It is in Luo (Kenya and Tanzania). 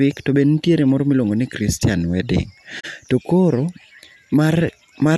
tobe itie moro miluongo ni christian wedding, to koro mar,